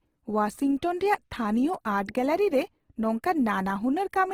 Washington ᱨᱮᱭᱟᱜ ᱛᱷᱟᱹᱱᱤᱭᱚ art gallery ᱨᱮ ᱱᱚᱝᱠᱟᱱ ᱱᱟᱱᱟᱦᱩᱱᱟᱹᱨ ᱠᱟᱹᱢᱤ